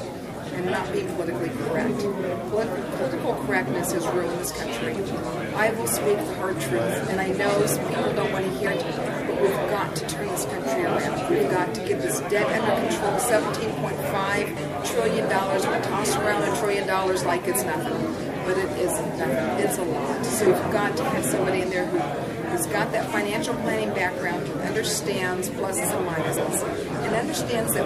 and not being politically correct. Political correctness has ruined this country. I will speak the hard truth, and I know some people don't want to hear it, but we've got to turn this country around. We've got to get this debt under control. $17.5 trillion. We toss around a trillion dollars like it's nothing, but it isn't nothing. It's a lot. So we've got to have somebody in there who who's got that financial planning background, who understands pluses and minuses, and understands that